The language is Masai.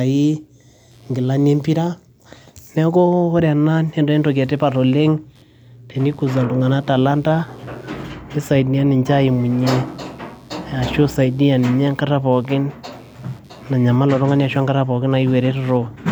inkilani empira neeku ore ena netaa entoki etipat oleng tenikuza iltung'anak talanta misaidia ninche aimunyie ashu isaidiyia ninye enkata pookin nanyamal ilo tung'ani ashu enkata pookin nayieu eretoto